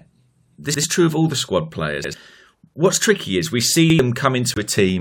this is true of all the squad players. What's tricky is we see them come into a team